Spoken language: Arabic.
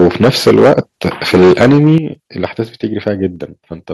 وفي نفس الوقت في الانمي الاحداث بتجري فيها جدا فانت